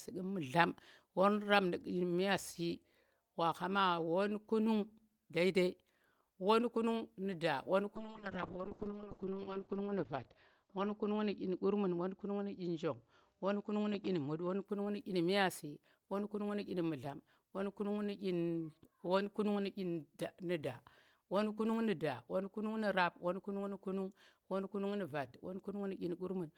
ƙu̱m mu̱dlam, won rap nu̱ ɗyin myaasi, wa kha ma won kunung dai dai, won kunung nu̱ da, won kunung nu̱ rap, won kunung nu̱ kunung, won kunung nu̱ vat, won kunung nu ɗyin gurmun, won kunung nu̱ ɗyin njong, won kunung nu̱ ɗyin mut, won kunung nu̱ ɗyin myaasi, won kunung nu̱ ɗyin mu̱dlam, won kunung nu̱ dyin da, nu da won kunung nu̱ rap, won kunung nu̱ kunung, won kunung nu̱ vat, won kunung nu̱ ɗyin gurmun,